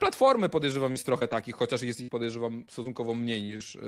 platformę podejrzewam jest trochę takich, chociaż jest ich podejrzewam stosunkowo mniej niż,